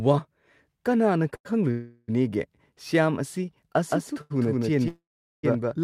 ꯋꯥꯍ! ꯀꯅꯥꯅ ꯈꯪꯂꯨꯅꯦꯒꯦ ꯁ꯭ꯌꯥꯝ ꯑꯁꯤ ꯑꯁꯨꯛ ꯊꯨꯅ ꯆꯦꯟꯕ ꯂꯝꯖꯦꯜꯂꯣꯏ ꯑꯃꯅꯤ ꯍꯥꯏꯕꯗꯤ?